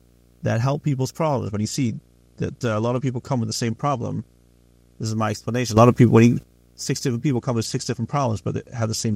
that help people's problems. When you see that uh, a lot of people come with the same problem, this is my explanation. A lot of people, when you, six different people come with six different problems, but have the same